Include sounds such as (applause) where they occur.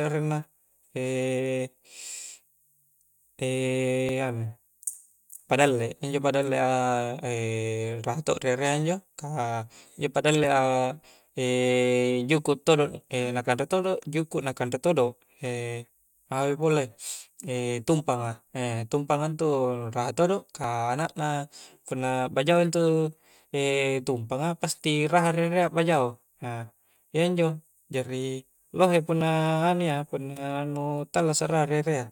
arenna (hesitation) (hesitation) anu padalle injo padalle a (hesitation) rahaa to ri erea injo ka injo padale a (hesitation) juku' todo (hesitation) na kanre todo juku' na kanre todo, (hesitation) apapi pole (hesitation) tumpanga (hesitation) tumpanga intu raha todo ka anak na punna akbajao intu (hesitation) tumpanga pasti raha ri erea akbajao (hesitation) iyanjo jari lohe punna anu iya punna anu tallasa raha ri erea